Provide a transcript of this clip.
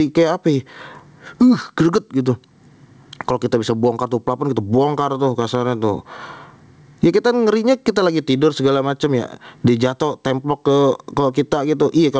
kayak ape ye huh greget gitu kalau kita bisa bongkar tuh plafon kita bongkar tuh kasarnye tuh ya kite ngerinya kita lagi tidur segala macem ya di jatuh templok ke ke kita gitu iya